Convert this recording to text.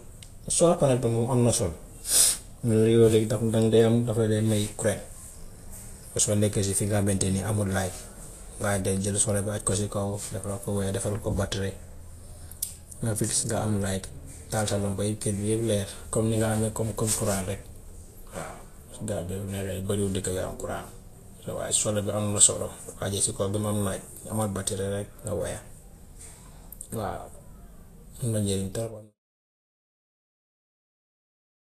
Solar current moom am na solo moom yooyu léegi tax na danga dee am daf lay day may current, soo nekkee si fi nga xamante ni amul light nga dee jël solar bi aj ko si kaw defaral ko weer defal ko battery nga fixe nga am light taal sa làmpa yi kër gi yëpp leer, comme ni nga amee comme comme courant rek waaw gambie ni bariwul dëkk yu am courant, waaye solar bi am na solo. Ajee si kaw ba mu am naaj amal battery rek nga weer, waaw am na njëriñ trop am na njëriñ. So soo koy génne am na ñoo xam ne dañ ko dee